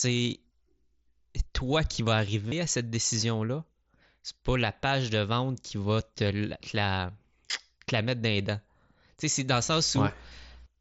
c'est toi qui vas arriver à cette décision-là. C'est pas la page de vente qui va te la, te la, mettre dans les dents. Tu sais, c'est dans le sens où